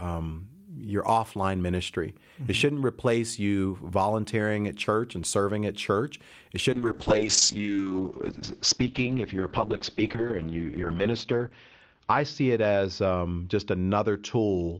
um, your offline ministry. Mm-hmm. It shouldn't replace you volunteering at church and serving at church. It shouldn't replace you uh, speaking if you're a public speaker and you, you're a minister. I see it as um, just another tool